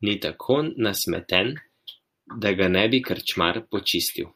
ni tako nasmeten, da ga ne bi krčmar počistil.